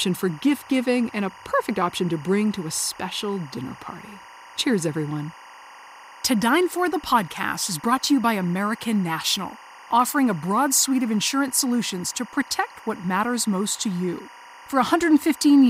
for gift giving and a perfect option to bring to a special dinner party. Cheers, everyone. To Dine For the podcast is brought to you by American National, offering a broad suite of insurance solutions to protect what matters most to you. For 115